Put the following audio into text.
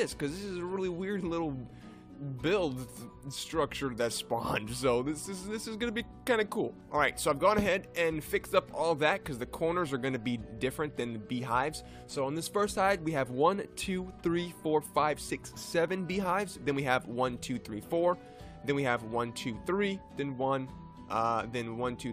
this, because this is a really weird little build structure that spawned. So this is this is gonna be kind of cool. All right, so I've gone ahead and fixed up all that because the corners are gonna be different than the beehives. So on this first side, we have one, two, three, four, five, six, seven beehives. Then we have one, two, three, four. Then we have one, two, three. Then one. Uh, then one, two,